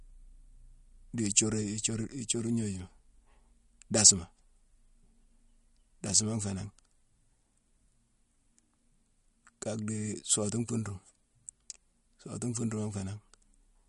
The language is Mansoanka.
di thiur yéye-ithiur-ithiur-ithiur-gnojuma dasma, dasma nfé nangh, kaa dhii sootu nfuuruma, sootu nfuuruma nfé nangh,